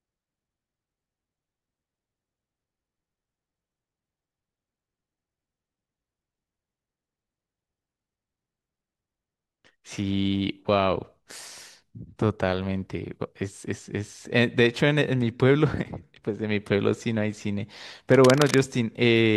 Sí, wow. Totalmente. gu- Es, es, es, eh, de hecho, en, en mi pueblo, pues de mi pueblo sí no hay cine. Pero bueno, Justin, eh,